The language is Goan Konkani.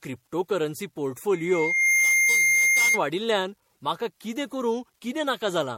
क्रिप्टोकरन्सी पोर्टफोलियो सामको नेटान वाडिल्ल्यान म्हाका कितें करूं कितें नाका जालां!